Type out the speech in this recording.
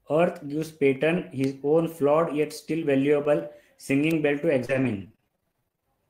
Urth gives Peyton his own flawed, yet still valuable singing bell to examine.